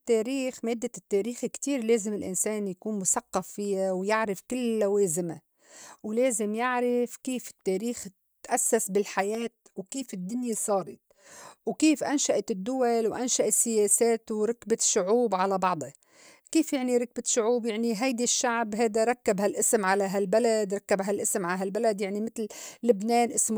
التّاريخ، مادّة التّاريخ كتير لازم الإنسان يكون مُثقّف فيّا ويعرف كل لوازما ولازم يعرف كيف التّاريخ تأسّس بالحياة، وكيف الدّنيا صارت، وكيف أنْشأت الدّول، وأنْشأت سياسات، ورِكبت الشّعوب على بعضا كيف يعني رِكبت شعوب يعني هيدي الشّعب هيدا ركّب هالأسم على هالبلد ركّب ها الأسم على هالبلد يعني متل لبنان إسمو